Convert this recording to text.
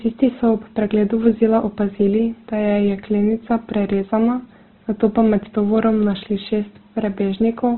Policisti so ob pregledu vozila opazili, da je jeklenica prerezana, nato pa med tovorom našli šest prebežnikov,